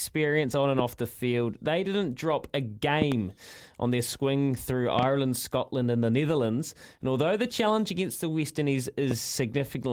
experience on and off the field. They didn't drop a game on their swing through Ireland, Scotland, and the Netherlands. And although the challenge against the West Indies is significantly